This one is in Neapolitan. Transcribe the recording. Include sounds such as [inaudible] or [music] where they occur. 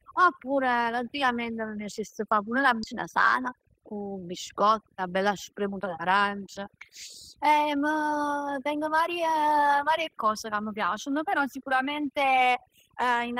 oppure logicament m'piacess 'a fa pur 'na bella colazion sana, cu biscott, 'na bella spremuta d'arancia. [hesitation] Tengo varie varie cose ca m' piaceno, però sicuramente in